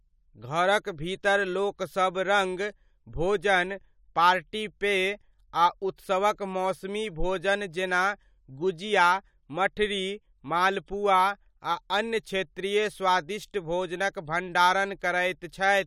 घरक भीतर लोकसब रङ्ग, भोजन, पार्टी पेय आ उत्सवक मौसमी भोजन जेना गुजिया, मठरी, मालपुआ आ अन्य क्षेत्रीय स्वादिष्ट भोजनक भण्डारण करैत छथि।